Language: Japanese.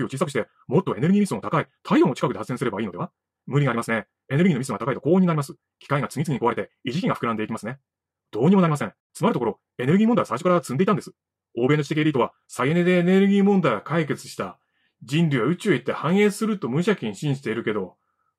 を小さくして、もっとエネルギー密度の高い太陽の近くで発電すればいいのでは無理がありますね。エネルギーの密度が高いと高温になります。機械が次々に壊れて、維持費が膨らんでいきますね。どうにもなりません。つまるところ、エネルギー問題は最初から積んでいたんです。欧米の知的エリートは、再エネでエネルギー問題は解決した。人類は宇宙へ行って繁栄すると無邪気に信じているけど、